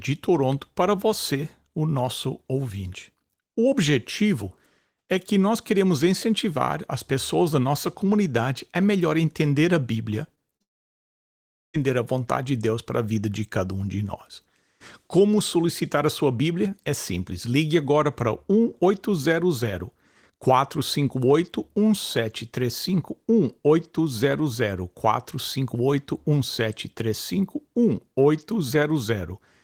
de Toronto para você, o nosso ouvinte. O objetivo é que nós queremos incentivar as pessoas da nossa comunidade a melhor entender a Bíblia entender a vontade de Deus para a vida de cada um de nós. Como solicitar a sua Bíblia? É simples. Ligue agora para 1800 458 1735 1800 458 1735 1800